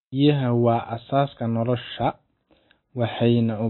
Biyaha waa aasaaska nolosha, waxayna u